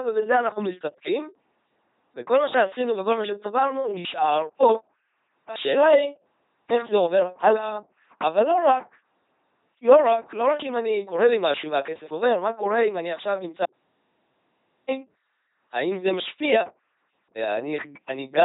ובזה אנחנו מסתפקים, וכל מה שעשינו וכל מה שצברנו נשאר פה. השאלה היא, איך זה עובר הלאה, אבל לא רק, לא רק, לא רק אם אני קורא לי משהו והכסף עובר, מה קורה אם אני עכשיו נמצא נכסים? האם זה משפיע? אני, אני גר,